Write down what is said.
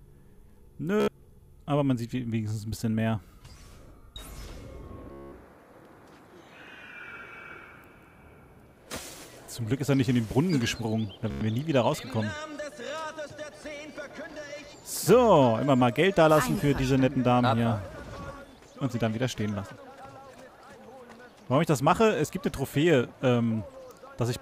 Nö, aber man sieht wenigstens ein bisschen mehr. Zum Glück ist er nicht in den Brunnen gesprungen. Da wir nie wieder rausgekommen. So, immer mal Geld dalassen für diese netten Damen hier. Und sie dann wieder stehen lassen. Warum ich das mache? Es gibt eine Trophäe, ähm, dass ich